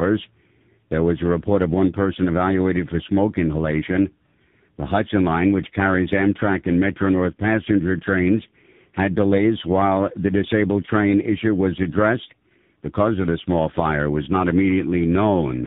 hours. There was a report of one person evaluated for smoke inhalation. The Hudson line, which carries Amtrak and Metro North passenger trains, had delays while the disabled train issue was addressed. The cause of the small fire was not immediately known.